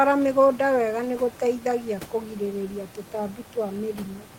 mĩgũnda wega nĩ gũteithagia kũgirĩrĩria tũtambi na mĩrimũ.